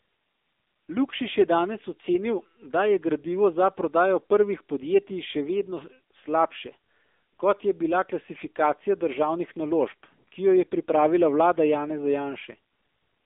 Lukšič je danes ocenil, da je gradivo za prodajo prvih podjetij še vedno slabše, kot je bila klasifikacija državnih naložb, ki jo je pripravila vlada Janeza Janše.